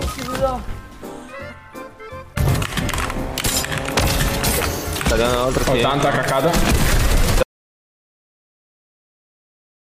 videre. Sta dando oltre 80 cacata